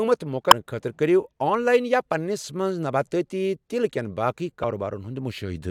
قٕمَتھ مُقرر کرنہٕ خٲطرٕ کٔرِو آن لایِن یا پنٛنِس منٛز نباتٲتی تیٖلہٕ کٮ۪ن باقٕے کارٕبارن ہُنٛد مُشٲہدٕ